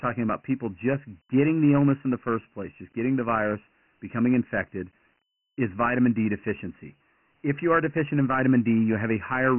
talking about people just getting the illness in the first place, just getting the virus, becoming infected, is vitamin D deficiency. If you are deficient in vitamin D, you have a higher